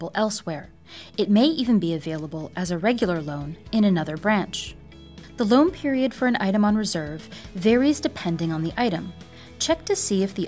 elsewhere. It may even be available as a regular loan in another branch. The loan period for an item on reserve varies depending on the item. Check to see if the